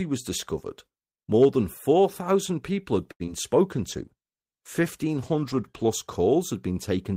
was discovered, more than 4,000 people had been spoken to, 1,500 plus calls had been taken